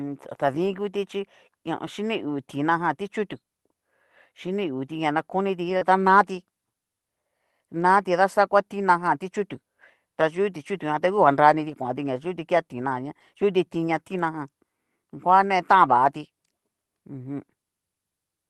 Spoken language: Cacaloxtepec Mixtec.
un xadin nguti chí ña xhiniuu tinajan ti'chutu, xhiniuuti ña na koniti no kitijan ta nati, nati daxakua tina jan ti'chutu, ta yu'u ti'chutujan ta ngu nrati kuanti na yuti ke tina ña yuti tinajan koane tan bati ujum.